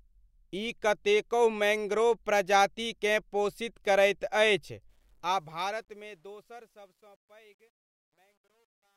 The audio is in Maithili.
ई कतेकहु मैङ्ग्रोव प्रजातिकेँ पोषित करैत अछि आ भारतमे दोसर सबसँ पैघ मैङ्ग्रोव